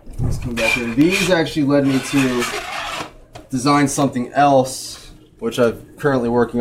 let's come back in. These actually led me to design something else, which I'm currently working